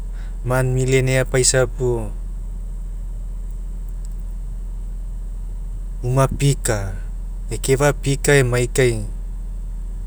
man millionaire paisa puo uma pika ekafa pika emai kai